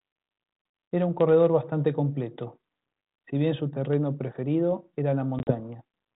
Era un corredor bastante completo, si bien su terreno preferido era la montaña.